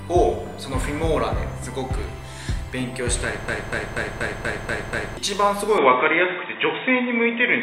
をそのフィモーラですごく勉強したり一番すごい分かりやすくて女性に向いてるん